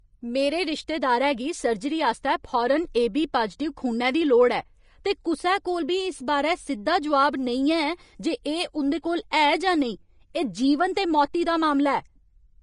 मेरे रिश्तेदारै गी सर्जरी आस्तै फौरन एबी पाजटिव खूनै दी लोड़ ऐ, ते कुसै कोल बी इस बारै सिद्धा जोआब नेईं है जे एह् उं'दे कोल है जां नेईं। एह् जीवन ते मौती दा मामला ऐ!